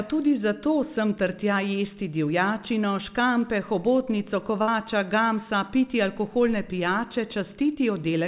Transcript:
tudi zato sem ter tja jesti divjačino, škampe, hobotnico, kovača, gamsa, piti alkoholne pijače, častiti oddelek